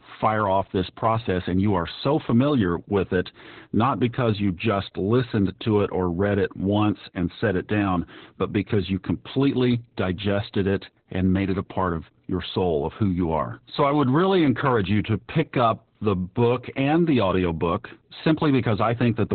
fire off this process and you are so familiar with it, not because you just listened to it or read it once and set it down, but because you completely digested it and made it a part of your soul, of who you are. So I would really encourage you to pick up the book and the audiobook simply because I think that the